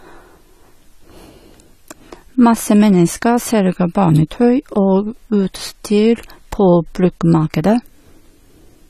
Masse mennesker selger barnetøy og - utstyr på bruktmarkedet.